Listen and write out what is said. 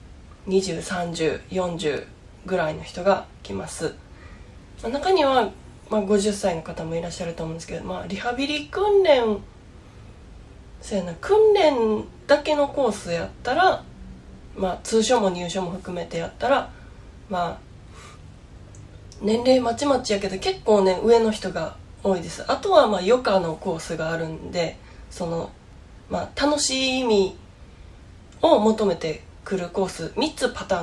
203040ぐらいの人が来ます。中にはまあ、50歳の方もいらっしゃると思うんですけど、まあ、リハビリ訓練そうやな訓練だけのコースやったら、まあ、通所も入所も含めてやったらまあ年齢まちまちやけど結構ね上の人が多いですあとはまあ余暇のコースがあるんでその、まあ、楽しみを求めてくるコース3つパター